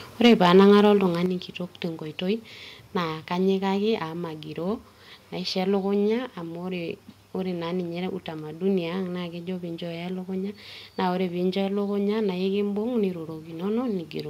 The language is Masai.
Ore paanang'are oltung'ani kitok te nkoitoi naa kanyikaki amu magiroo naisho elukunya amu ore naa ninye utamaduni aang naa kejo pinchooyo elukunya na ore pinchooyo elukunya na ekimb'ung'i nirorokinono nigiroro.